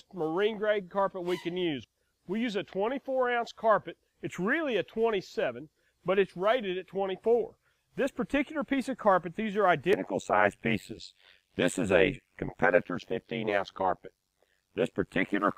marine grade carpet we can use. We use a 24 ounce carpet. It's really a 27, but it's rated at 24. This particular piece of carpet, these are identical size pieces. This is a competitor's 15 ounce carpet. This particular